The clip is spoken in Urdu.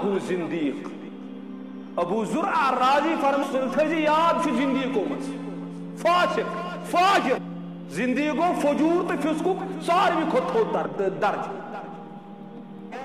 زندیق ابو زرع راضی فرموان سلتھجی یاد شو زندیقو مز فاسق فاجر زندگو فجور تو فسکو ساری بھی خود خود درج